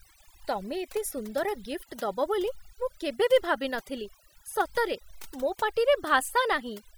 ତମେ ଏତେ ସୁନ୍ଦର ଗିଫ୍ଟ ଦବ ବୋଲି ମୁଁ କେବେ ବି ଭାବିନଥିଲି, ସତରେ ମୋ' ପାଟିରେ ଭାଷା ନାହିଁ ।